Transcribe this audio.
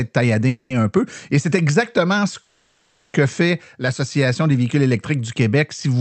à être tailladé un peu. Et c'est exactement ce que fait l'Association des véhicules électriques du Québec. Si vous